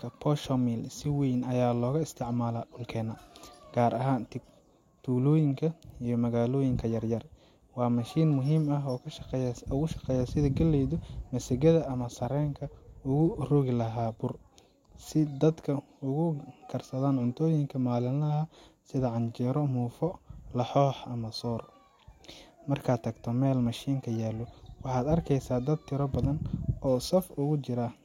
posho mill si weyn ayaa looga isticmaalaa dhulkeena, gaar ahaan tuulooyinka iyo magaalooyinka yaryar. Waa mashiin muhiim ah oo u shaqeeya sidii uu galleyda, masagada, ama sarreenka ugu rogi lahaa bur, si dadka ay ugu karsadaan cuntooyinka maalinlaha ah sida canjeero, muufo, laxoox, ama soor. Markaad tagto meel mashiinkan yaallo, waxaad arkaysaa dad tiro badan oo saf ugu jira